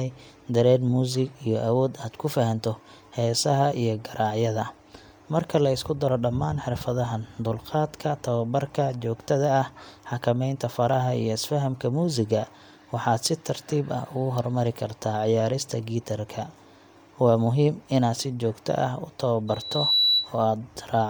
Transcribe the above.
dareen muusig iyo awood aad ku fahanto heesaha iyo garaacyada. Marka la isku daro dhammaan xirfadahaan dulqaadka, tababarka joogtada ah, xakameynta faraha, iyo fahamka muusigga waxaad si tartiib ah ugu horumari kartaa ciyaarista guitar ka. Waa muhiim inaad si joogto ah u tababarto oo aad